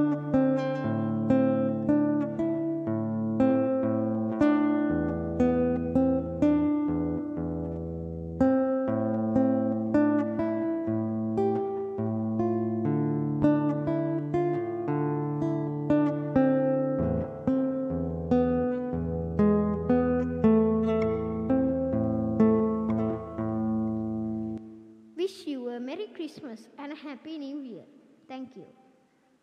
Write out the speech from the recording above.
wish you a Merry Christmas and a Happy New Year. Thank you.